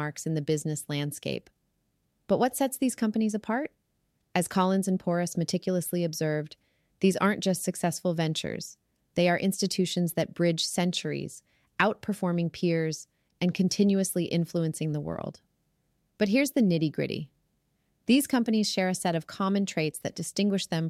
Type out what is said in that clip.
in the business landscape. But what sets these companies apart? As Collins and Porras meticulously observed, these aren't just successful ventures. They are institutions that bridge centuries, outperforming peers, and continuously influencing the world. But here's the nitty gritty these companies share a set of common traits that distinguish them